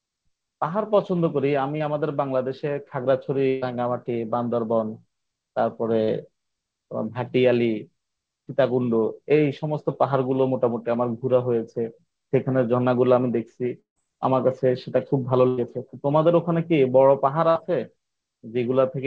পাহাড় পছন্দ করি আমি আমাদের বাংলাদেশে খাগড়াছড়ি রাঙ্গামাটি বান্দরবন তারপরে তোমার ভাটিয়ালি সীতাকুণ্ড এই সমস্ত পাহাড়গুলো মোটামুটি আমার ঘোরা হয়েছে সেখানে ঝর্ণাগুলো আমি দেখছি আমার কাছে সেটা খুব ভালো লেগেছে তো তোমাদের ওখানে কি বড় পাহাড় আছে যেগুলা থেকে